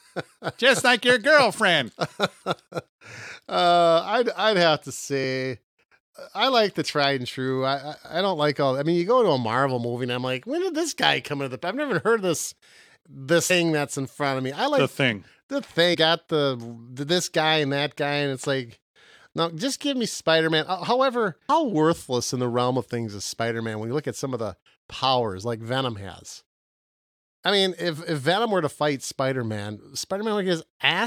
just like your girlfriend. Uh, I'd I'd have to say. I like the tried and true. I, I, I don't like all. I mean, you go to a Marvel movie, and I'm like, when did this guy come into the? I've never heard this this thing that's in front of me. I like the thing the thing. got the this guy and that guy, and it's like, no, just give me Spider Man. However, how worthless in the realm of things is Spider Man when you look at some of the powers like Venom has. I mean, if, if Venom were to fight Spider Man, Spider Man would get his ass